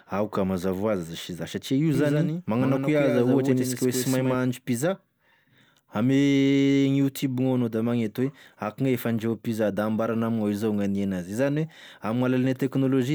Ao ka mazava oazy zashe izà satria io zany, magnano akoa iao zao ohatry aniasika oe sy mahay mahandro pizza, ame gny youtube gn'ao anao da magnety oe akogn'aia gne fandrahoa pizza da ambarany amign'ao izao gn'ania anazy, zany oe amign'alalane teknôlojia